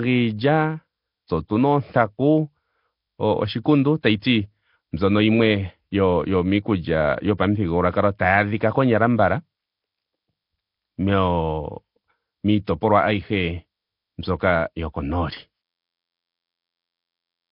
giilya. tse otuna oontaku. oshikundu. tashiti mbyono yimwe yomiikulya yopamuthigululwakalo tayi adhika konyala ambala mo- miitopolwaayihe mbyoka yokonooli.